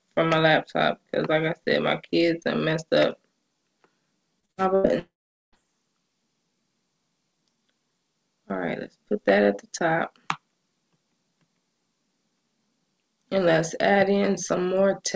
from my laptop because, like I said, my kids have messed up my buttons. All right, let's put that at the top. And let's add in some more